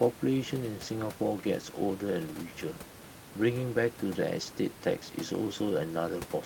population in Singapore gets older and richer bringing back to the estate tax is also another